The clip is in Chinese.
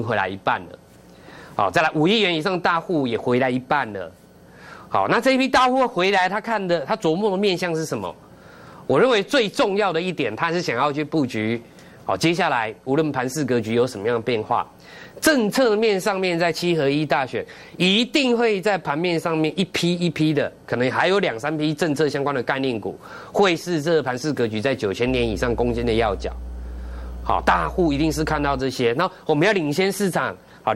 回来一半了，好，再来五亿元以上大户也回来一半了。好，那这一批大户回来，他看的，他琢磨的面向是什么？我认为最重要的一点，他是想要去布局。好，接下来无论盘市格局有什么样的变化，政策面上面在七合一大选，一定会在盘面上面一批一批的，可能还有两三批政策相关的概念股，会是这盘市格局在九千年以上攻坚的要角。好，大户一定是看到这些，那我们要领先市场，好，